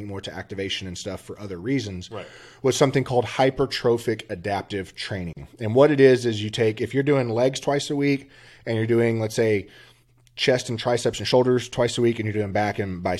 more to activation and stuff for other reasons right. was something called hypertrophic adaptive training. And what it is is you take if you're doing legs twice a week and you're doing let's say chest and triceps and shoulders twice a week, and you're doing back and biceps